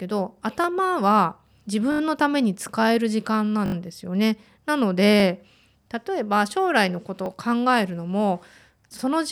けど頭は自分のために使える時間なんですよね。なので例えば将来のことを考えるのもその時